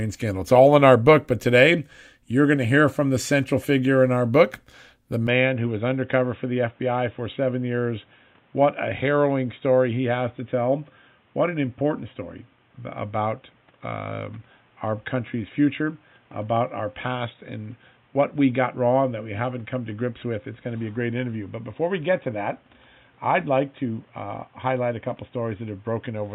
scandal. It's all in our book, but today you're going to hear from the central figure in our book, the man who was undercover for the FBI for seven years. What a harrowing story he has to tell. What an important story about um, our country's future about our past and what we got wrong that we haven't come to grips with. It's going to be a great interview. But before we get to that, I'd like to uh, highlight a couple stories that have broken over